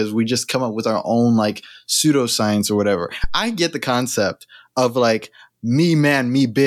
we just come up with our own like pseudoscience or whatever. I get the concept of like me man, me